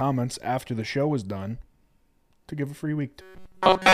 comments after the show is done to give a free week to. Okay.